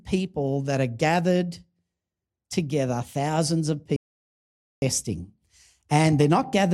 people that are gathered together, thousands of protesting. And they're not gathered